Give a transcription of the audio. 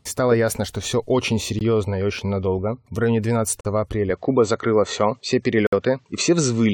Стало ясно, что все очень серьезно и очень надолго. В районе 12 апреля Куба закрыла все, все перелеты, и все взвыли,